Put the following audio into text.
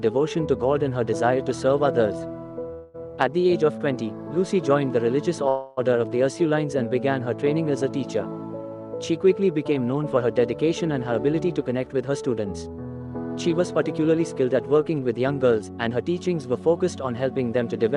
devotion to God and her desire to serve others. At the age of 20, Lucy joined the religious order of the Ursulines and began her training as a teacher. She quickly became known for her dedication and her ability to connect with her students. She was particularly skilled at working with young girls, and her teachings were focused on helping them to develop